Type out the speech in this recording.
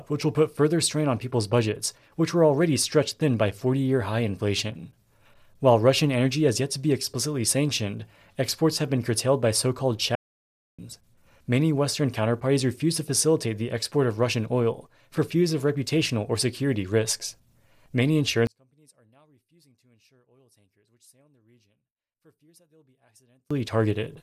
which will put further strain on people's budgets, which were already stretched thin by 40 year high inflation. While Russian energy has yet to be explicitly sanctioned, exports have been curtailed by so called shadow sanctions. Many Western counterparties refuse to facilitate the export of Russian oil for fears of reputational or security risks. Many insurance companies are now refusing to insure oil tankers which sail in the region for fears that they'll be accidentally targeted.